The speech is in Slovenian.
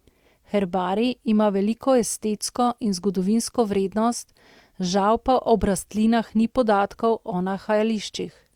Herbarij ima veliko estetsko in zgodovinsko vrednost, žal pa ob rastlinah ni podatkov o nahajališčih.